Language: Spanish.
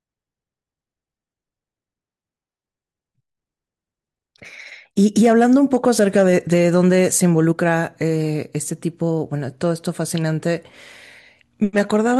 Y, y hablando un poco acerca de, de dónde se involucra eh, este tipo, bueno, todo esto fascinante, me acordaba